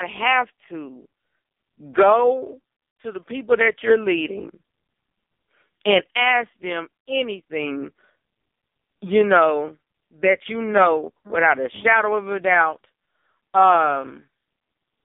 have to go to the people that you're leading and ask them anything, you know, that you know without a mm-hmm. shadow of a doubt, um,